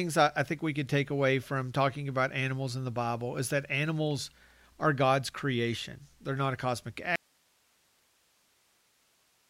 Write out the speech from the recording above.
things I, I think we could take away from talking about animals in the Bible is that animals are God's creation. They're not a cosmic